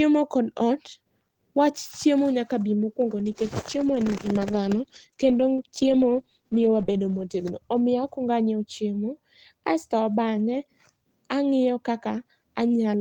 chiemo kod ot, wach chiemo nyaka bi mokuongo nikech chiemo en ngima dhano kendo chiemo miyo wabedo motegno omiyo akuong anyiew chiemo asto bange angiyo kaka anyalo